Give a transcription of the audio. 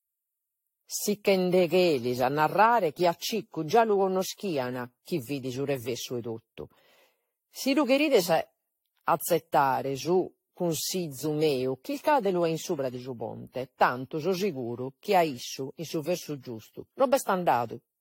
a narrere chi a Cicu già lu connoschian chi fit su revessu 'e totu. Si lu cherides azzettare su consizu meu chircadelu a in subra de su ponte, tantu so seguru chi a isse in su versu giustu no b'est andadu.